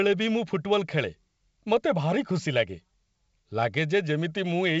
ବି ମୁଁ ଫୁଟବଲ ଖେଳେ, ମତେ ଭାରି ଖୁସି ଲାଗେ । ଲାଗେ ଯେ ଯେମିତି ମୁଁ ଏଇ